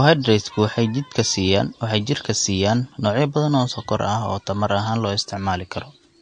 Carbohydratesku waxay jidhka siiyaan noocyo badan oo sonkor ah oo tamar ahaan loo isticmaali karo.